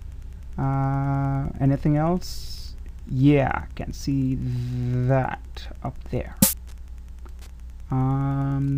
Uh, anything else? Yeah, I can see that up there. Um,